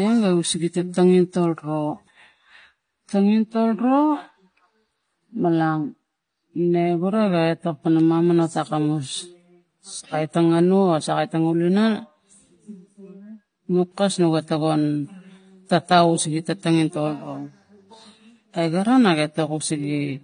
ia ga use ga tangintol o tangintol ro malang ne gura ga atak pana mamana tokamus, sakai tangano o sakai tangaulonang nu kas no ga tokon tata usi ga tangintol ai gara na ga tokon gi